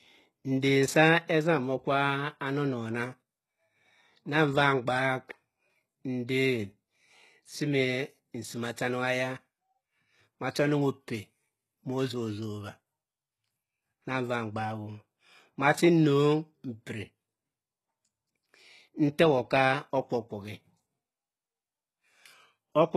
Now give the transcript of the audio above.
nden sa ezam mo okwowa ka amonorna na nva mgbaak ndem si imi si macha anong eya, macha onong ope mo zo zowa na nva mgbaak-o macha nnong mpiri, nto ewott ka okwokwohi e